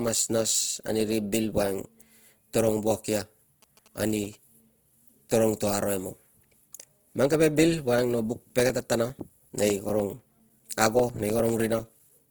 mas nas ani ri bil woiang tarong wuak ia ani tarung to aro emung. Mang keve bil woiang no buk pege tatana nei karong ago nei karung rina